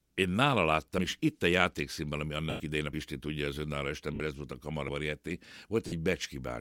én nála láttam, és itt a játékszínben, ami annak idején a Pisti tudja, az önnála estemben, ez volt a Kamara varietti, volt egy Becski bácsi,